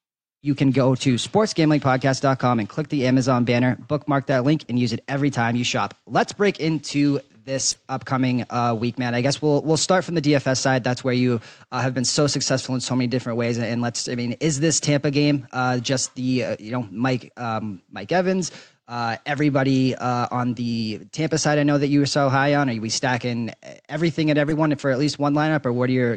You can go to sportsgamblingpodcast.com and click the Amazon banner, bookmark that link, and use it every time you shop. Let's break into this upcoming uh, week, man? I guess we'll we'll start from the DFS side. That's where you uh, have been so successful in so many different ways. And let's, I mean, is this Tampa game uh, just the uh, you know Mike um, Mike Evans? Uh, everybody uh, on the Tampa side, I know that you were so high on. Are we stacking everything at everyone for at least one lineup, or what are your